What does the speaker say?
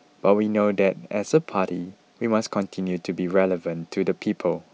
but we know that as a party we must continue to be relevant to the people